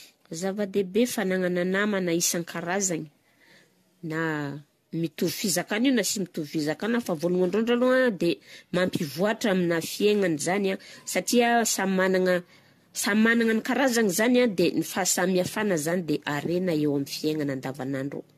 Zava-dehibe fanagnana namagna isan-karazagny na mitovy fizakagn'io na sy mitovy fizakagna, vôlohany ndrindra alôha de ampivoatra amina fiaignany zany satria samy managna samy managny ny karazany zany a de ny fahasamihafana zany de harena eo amin'ny fiainagna andavanandro.